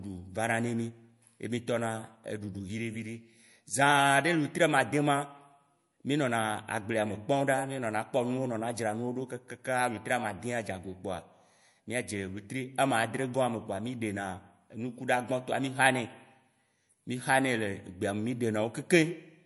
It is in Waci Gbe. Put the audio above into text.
nuɖuɖu va na ne mì, ye mì tɔna ɖuɖu viɖe viɖe. Zã ɖe wetri ameade ma, mì nɔna agblea me kpom ɖaa, mì nɔna kpɔ nuwo, nɔna dzra nuwo ɖo, kaka wetri amadea dza go mìadze wetri ameadrē gɔ̃a mì ɖena nuku ɖa gbãtɔ, mì xanɛ le gbea me, mì ɖena wo keŋkeŋ